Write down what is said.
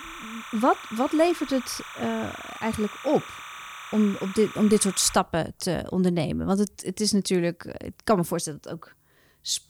wat, wat levert het eh, eigenlijk op? Om, op dit, om dit soort stappen te ondernemen. Want het, het is natuurlijk, ik kan me voorstellen dat het ook